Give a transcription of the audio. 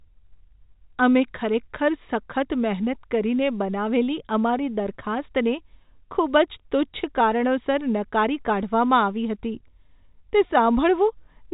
અમે ખરેખર સખત મહેનત કરીને બનાવેલી અમારી દરખાસ્તને ખૂબ જ તુચ્છ કારણોસર નકારી કાઢવામાં આવી હતી, તે સાંભળવું